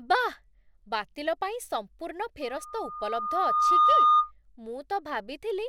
ବାଃ! ବାତିଲ ପାଇଁ ସମ୍ପୂର୍ଣ୍ଣ ଫେରସ୍ତ ଉପଲବ୍ଧ ଅଛି କି, ମୁଁ ତ ଭାବିଥିଲି